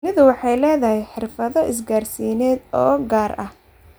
Shinnidu waxay leedahay xirfado isgaarsiineed oo gaar ah.